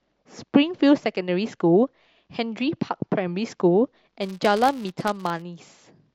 Springfield Secondary School Henry Park Primary School and Jalan Hitam Manis